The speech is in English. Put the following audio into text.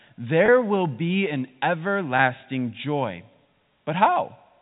There will be an everlasting joy. But how